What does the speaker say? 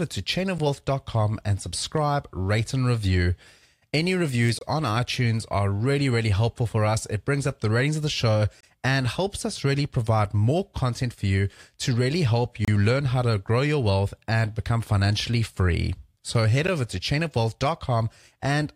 to chainofwealth.com and subscribe, rate, and review. Any reviews on iTunes are really, really helpful for us. It brings up the ratings of the show and helps us really provide more content for you to really help you learn how to grow your wealth and become financially free. So head over to chainofwealth.com and